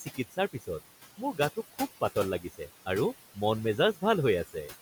চিকিৎসাৰ পিছত মোৰ গাটো খুব পাতল লাগিছে আৰু মন-মেজাজ ভাল হৈ আছে